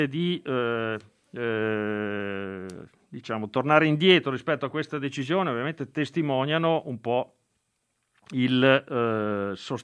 di eh, eh, diciamo, tornare indietro rispetto a questa decisione ovviamente testimoniano un po' il eh,